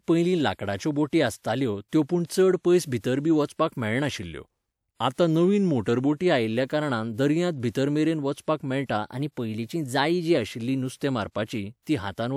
पयलीं लांकडाच्यो बोटी आसताल्यो त्यो पूण चड पयस भितर बी वचपाक मेळनाशिल्यो. आतां नवीन मोटर बोटी आयिल्या कारणान दर्यांत भितर मेरेन वचपाक मेळटा आनी पयलींचीं जाळीं जीं आशिल्लीं नुस्तें मारपाचीं, तीं हातान